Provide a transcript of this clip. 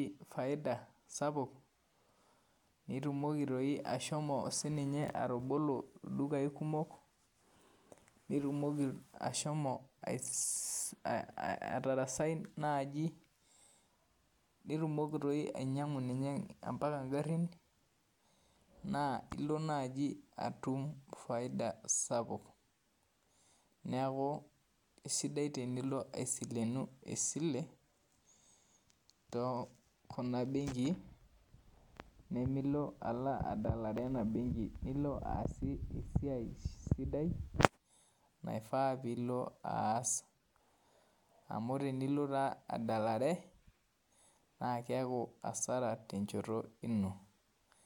faida sapuk nitumoki ashomo atabolo ildukai atarasi naaji nitumoki naaji ainyiang'u ombaka ingarin naa ilo naaji atum faida sapuk neeku isidai tenilo aisilenu esile toonkuna benkii nimilo adalare ena benki lino aasie esiai sidai naifaa nilo aas amu tenilo taa adalare naa keeku hasara tenchoto ino